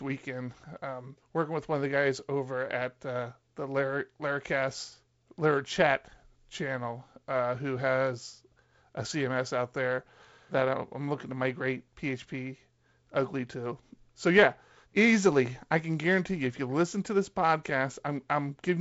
weekend. Um, working with one of the guys over at uh, the Laracast Lara Chat channel, uh, who has a CMS out there that I'm looking to migrate PHP ugly to. So yeah, easily I can guarantee you if you listen to this podcast, I'm I'm giving